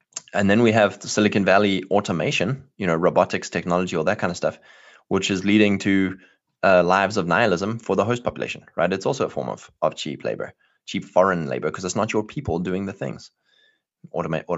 and then we have the Silicon Valley automation, you know, robotics technology, all that kind of stuff, which is leading to uh, lives of nihilism for the host population, right? It's also a form of, of cheap labor, cheap foreign labor, because it's not your people doing the things. Automa-